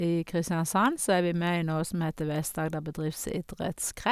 I Kristiansand så er vi med i noe som heter Vest-Agder bedriftsidrettskrets.